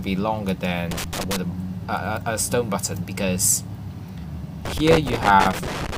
be longer than a, wooden, a, a stone button because here you have